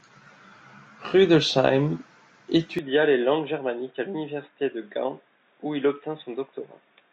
Rudelsheim étudia les langues germaniques à l'université de Gand, où il obtint son doctorat.